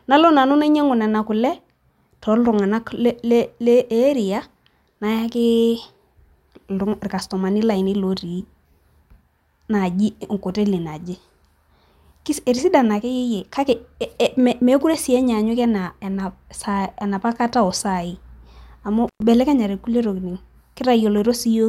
nalo nanu nanyiang'u kule too iltunganak le erea naya naji enkoteli naje, etisidana akeyie amu kitayiolito siiyiok